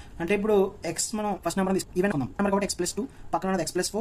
అంటే ఇప్పుడు ఎక్స్ మనం ఫస్ట్ నెంబర్ తీసుకుందాం ఈవెన్ నెంబర్ కాబట్టి ఎక్స్ ప్లస్ టూ పక్కన ఉన్నది ఎక్స్ ప్లస్ ఫోర్